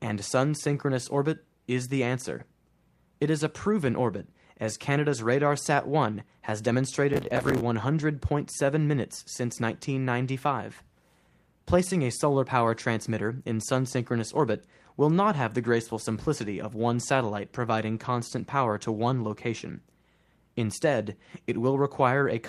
And sun synchronous orbit is the answer. It is a proven orbit as Canada's RadarSat 1 has demonstrated every 100.7 minutes since 1995. Placing a solar power transmitter in sun synchronous orbit will not have the graceful simplicity of one satellite providing constant power to one location. Instead, it will require a